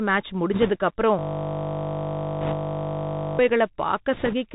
Match முடிஞ்சதுக்கு அப்புறம் குப்பைகள பாக்க சகிக்கலை.